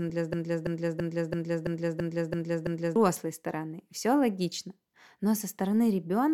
взрослой стороны, все логично. Но со стороны ребенка